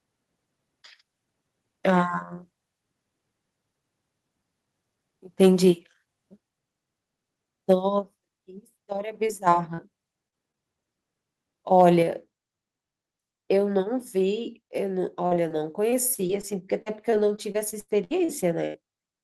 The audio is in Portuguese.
Ah, entendi. Nossa, que história bizarra. Olha, eu não vi, eu não, olha, não conheci, assim, porque até porque eu não tive essa experiência, né?